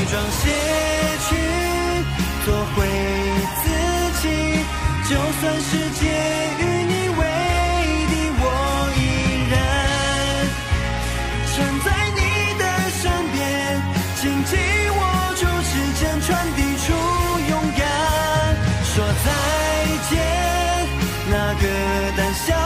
卸去，做回自己。就算世界与你为敌，我依然站在你的身边，紧紧握住指尖，传递出勇敢。说再见，那个胆